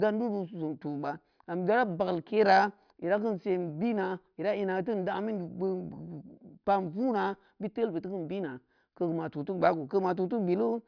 gan wulbeu be sin tu gbaa idan bagal kerah i dankein sen bina ida ina kein damin keu pan vuna bid telbeu teu keun bina kege ma tu teu bilu